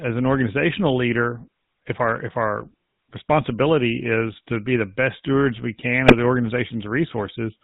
as an organizational leader, if our if our responsibility is to be the best stewards we can of the organization's resources,